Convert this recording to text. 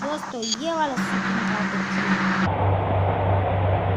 को दोस्तों ये वाला शूटिंग